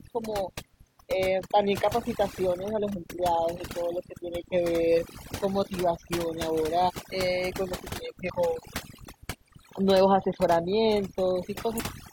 es como eh, también capacitaciones a los empleados en todo lo que tiene que ver con motivación laboral, eh, con lo que tiene que con nuevos asesoramientos y cosas